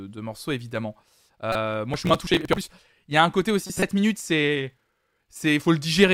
morceaux, évidemment. Euh, moi, je suis moins touché. Et puis en plus, il y a un côté aussi 7 minutes, c'est. Il faut le digérer,